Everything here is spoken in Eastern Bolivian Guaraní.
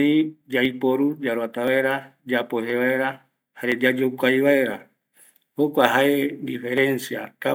erei ñanoi yaiporu vaera, yayokuai vaeta, yapo jee, jare yayo kuai vaera,